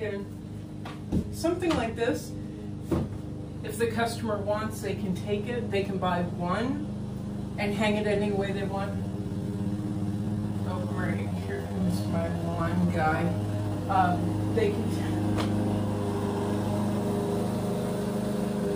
something like this. If the customer wants, they can take it. They can buy one and hang it any way they want. Oh, great, here comes my one guy. Um, they can